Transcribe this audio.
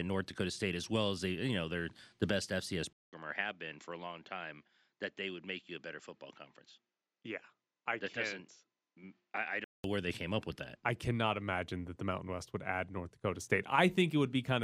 North Dakota State, as well as they, you know, they're the best FCS program or have been for a long time, that they would make you a better football conference. Yeah, I that can't. Doesn't, I, I, don't know where they came up with that. I cannot imagine that the Mountain West would add North Dakota State. I think it would be kind